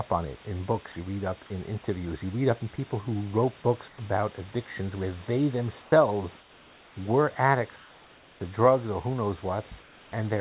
up on it in books, you read up in interviews, you read up in people who wrote books about addictions where they themselves were addicts to drugs or who knows what, and they're